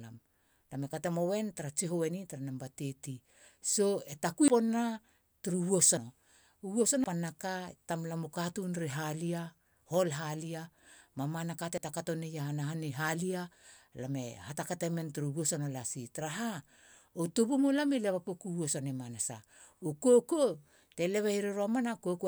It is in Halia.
lame kato muen tara tsiho ni thirty tara tsiho ni. e takui pon na tru wosono. u wosono panaka tamlam u katun ri halia. whole halia. mamana ka te takotona iahana han i halia. lam e hatakatemen turu wesono lasi tara ha u tubumulam i leba puku wisono manasa. u koko lebeier i romana. koko